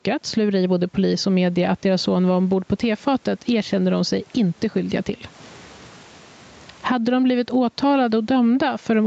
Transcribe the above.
lyckats lura i både polis och media att deras son var ombord på tefatet erkände de sig inte skyldiga till. Hade de blivit åtalade och dömda för de